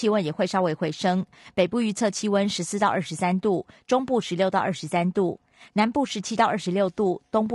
温也会稍微回升。北部预测气温十四到二十三度，中部十六到二十三度，南部十七到二十六度，东部